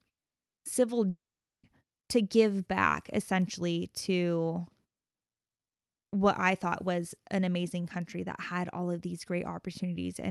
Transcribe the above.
civil to give back essentially to what I thought was an amazing country that had all of these great opportunities